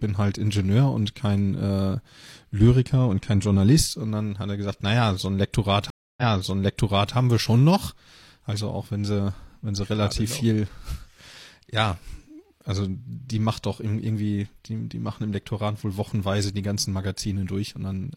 bin halt Ingenieur und kein äh, Lyriker und kein Journalist. Und dann hat er gesagt, naja, so ein Lektorat haben wir schon noch. Also auch wenn sie, wenn sie relativ viel, ja, also die macht doch irgendwie, die, die machen im Lektorat wohl wochenweise die ganzen Magazine durch und dann